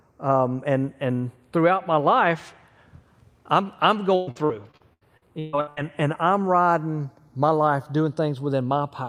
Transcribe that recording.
Um, and, and throughout my life, I'm, I'm going through, you know, and, and I'm riding my life doing things within my power